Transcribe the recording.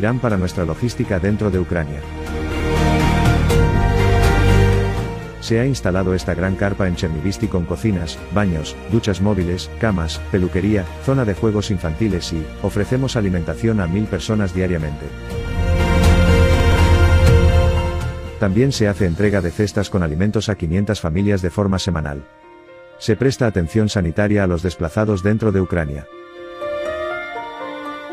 para nuestra logística dentro de Ucrania. Se ha instalado esta gran carpa en Chernivisti con cocinas, baños, duchas móviles, camas, peluquería, zona de juegos infantiles y ofrecemos alimentación a mil personas diariamente. También se hace entrega de cestas con alimentos a 500 familias de forma semanal. Se presta atención sanitaria a los desplazados dentro de Ucrania.